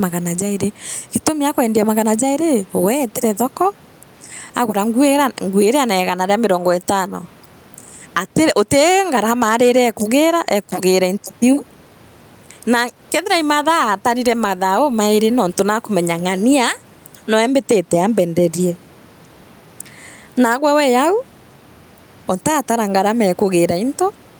aa magana jairi gitumi akwendia magana jairi weetira thoko, aagura nguuiriia nguu ira ina negara ria mirungo etano. Atire uti ngarama ariire atarine mathaa uu mairi nontu naakumeya ngania new mbitite ambendenie naagwe wi au utalara ngaramee kugira into,